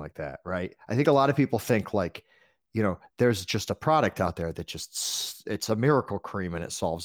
like that, right? I think a lot of people think like you know, there's just a product out there that just it's a miracle cream and it solves